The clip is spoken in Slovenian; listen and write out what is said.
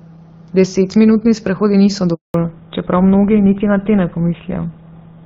Desetminutni sprehodi niso dovolj, čeprav mnogi niti na te ne pomislijo.